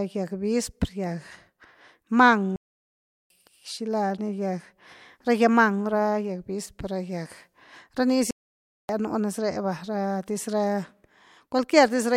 yaj vispr, yaj mangu, shilani ra yaj mangu ra yaj vispr ranisi nu nes reva radiz racualquier diz ra